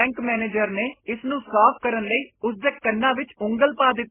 bank manager ਨੇ ਇਸ ਨੂੰ ਸਾਫ਼ ਕਰਨ ਲਈ ਉਸ ਦੇ ਕੰਨਾਂ ਵਿੱਚ ਉਂਗਲ ਪਾ